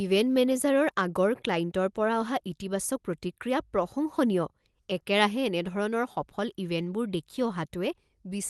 Event মেনেজাৰৰ আগৰ ক্লাইণ্টৰ পৰা অহা ইতিবাচক প্ৰতিক্ৰিয়া প্ৰশংসনীয়। একেৰাহে এনে ধৰণৰ সফল ইভেণ্টবোৰ দেখি অহাটোৱে